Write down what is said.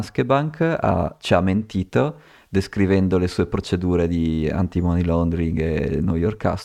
Danske Bank ha, ci ha mentito descrivendo le sue procedure di anti-money laundering e New York Customer